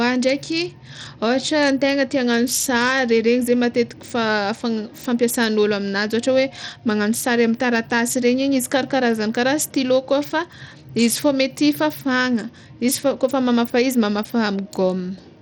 bois ndraiky ôhatra antegna te hagnagno sary e regny zao matetiky fa- fang- fampiasan'olo aminazy, ôhatra hoe magnagno sary amy taratasy regny igny izy karakarazany kara stylo koa fa izy fô mety fafagna, izy fa kôfa mamafa izy mamafa amy gomme.